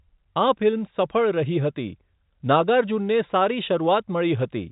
આ ફિલ્મ સફળ રહી હતી, નાગાર્જુનને સારી શરૂઆત મળી હતી.